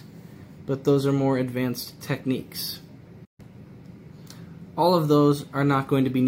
but those are more advanced techniques. All of those are not going to be